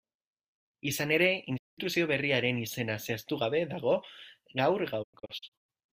Izan ere, instituzio berriaren izena zehaztugabe dago gaur-gaurkoz.